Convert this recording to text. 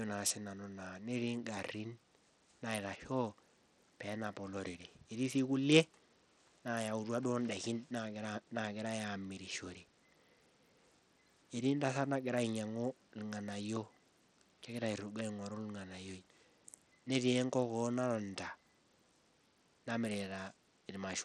naa sii nanu naa. netii garin naitashoo. pee enap olorere. etii sii kulie nayautua duo idaikin naagirae aamirishore. etik entasat nagira ainyiangu ilnganayioo. kegora aorugo ainyiangu irng'anayioi. netii enkookoo naatonita namirita